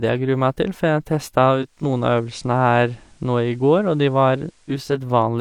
jeg og gruer meg til, for jeg testa ut noen av øvelsene her nå i går, og de var usedvanlig